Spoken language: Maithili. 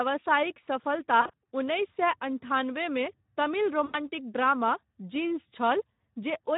व्यावसायिक सफलता उन्नैस सए अन्ठान्बे मे तमिल रोमांटिक ड्रामा 'जींस' छल, जे